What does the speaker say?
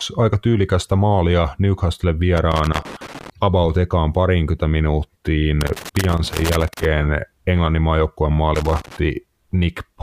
aika tyylikästä maalia Newcastle vieraana – about ekaan parinkytä minuuttiin pian sen jälkeen Englannin maajoukkueen maalivahti Nick